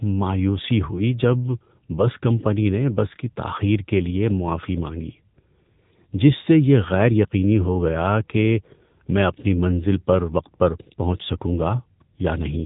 مایوسی ہوئی جب بس کمپنی نے بس کی تاخیر کے لیے معافی مانگی، جس سے یہ غیر یقینی ہو گیا کہ میں اپنی منزل پر وقت پر پہنچ سکوں گا یا نہیں۔